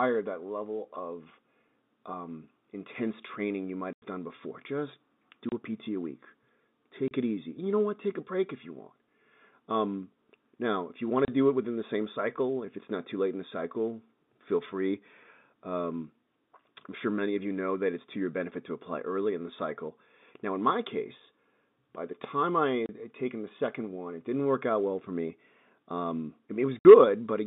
that level of um, intense training you might done before. Just do a PT a week. Take it easy. You know what? Take a break if you want. Um, now, if you want do it within the same cycle, if it's not too late in the cycle, feel free. Um, I'm sure many of you know that it's to your benefit to apply early in the cycle. Now, in my case, by the time I had taken the second one, it didn't work out well for me. Um, it was good, but